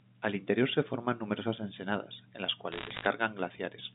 Al interior se forman numerosas ensenadas, en las cuales descargan glaciares,